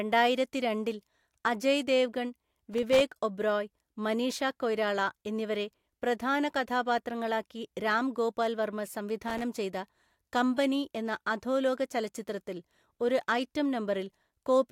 രണ്ടായിരത്തിരണ്ടില്‍ അജയ് ദേവ്ഗൺ, വിവേക് ഒബ്റോയ്, മനീഷ കൊയ്രാള എന്നിവരെ പ്രധാന കഥാപാത്രങ്ങളാക്കി രാം ഗോപാൽ വർമ്മ സംവിധാനം ചെയ്ത കമ്പനി എന്ന അധോലോക ചലച്ചിത്രത്തിൽ ഒരു ഐറ്റം നമ്പറിൽ